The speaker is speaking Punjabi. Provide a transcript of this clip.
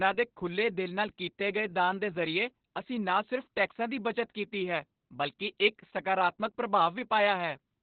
ਉਨ੍ਹਾਂ ਦੇ ਖੁੱਲ੍ਹੇ ਦਿਲ ਨਾਲ ਕੀਤੇ ਗਏ ਦਾਨ ਦੇ ਜ਼ਰੀਏ, ਅਸੀਂ ਨਾ ਸਿਰਫ਼ ਟੈਕਸਾਂ ਦੀ ਬੱਚਤ ਕੀਤੀ ਹੈ ਬਲਕਿ ਇੱਕ ਸਕਾਰਾਤਮਕ ਪ੍ਰਭਾਵ ਵੀ ਪਾਇਆ ਹੈ!